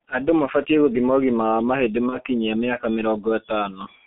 Andũ mabatie gũthima ũgima wa mahĩndĩ makinyia miaka 50.